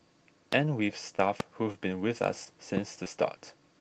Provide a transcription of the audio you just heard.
and we've staff who've been with us since the start